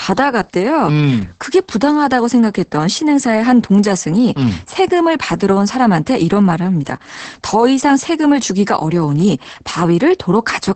받아갔대요. 음. 그게 부당하다고 생각했던 신흥사의 한 동자승이 음. 세금을 받으러 온 사람한테 이런 말을 합니다. 더 이상 세금을 주기가 어려우니 바위를 도로